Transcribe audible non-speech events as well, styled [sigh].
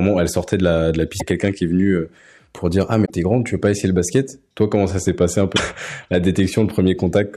vraiment, elle sortait de la, piscine a quelqu'un qui est venu pour dire Ah, mais t'es grande, tu veux pas essayer le basket Toi, comment ça s'est passé un peu [laughs] la détection, le premier contact